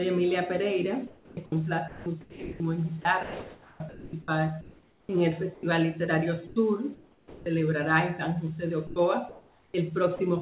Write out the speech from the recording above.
Emilia Pereira. Me complace muchísimo invitarles a participar en el Festival Literario Sur, que se celebrará en San José de Ocoa el próximo